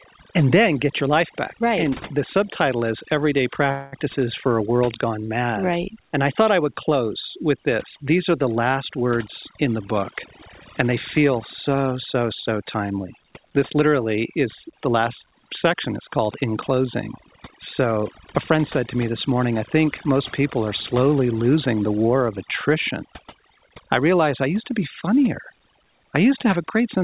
And then get your life back. Right. And the subtitle is Everyday Practices for a World Gone Mad. Right. And I thought I would close with this. These are the last words in the book, and they feel so, so, so timely. This literally is the last section. It's called In Closing. So a friend said to me this morning, I think most people are slowly losing the war of attrition. I realize I used to be funnier. I used to have a great sense